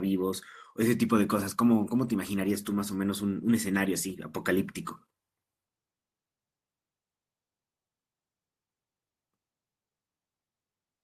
vivos, o ese tipo de cosas. ¿Cómo, cómo te imaginarías tú más o menos un, un escenario así, apocalíptico?